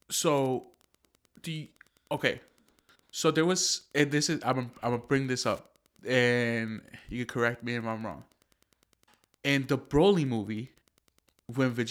So, the okay. So there was, and this is I'm I'm gonna bring this up, and you can correct me if I'm wrong. In the Broly movie, when